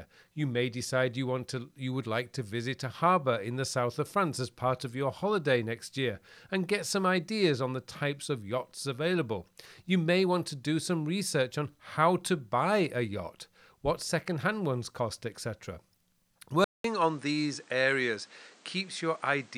You may decide you want to you would like to visit a harbor in the south of France as part of your holiday next year and get some ideas on the types of yachts available. You may want to do some research on how to buy a yacht, what second-hand ones cost, etc. Working on these areas keeps your idea